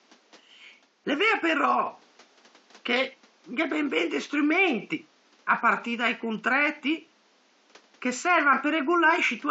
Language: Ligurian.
L'é vea però che gh'é ben ben de strumenti, à partî da-i contræti, che servan pe regolâ e